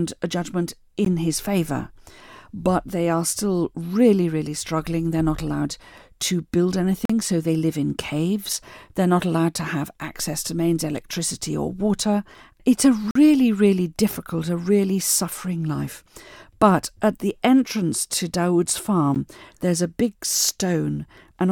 a judgment in his favor. But they are still really, really struggling. They're not allowed to build anything, so they live in caves. They're not allowed to have access to mains, electricity, or water, it's a really, really difficult, a really suffering life. But at the entrance to Daoud's farm, there's a big stone, and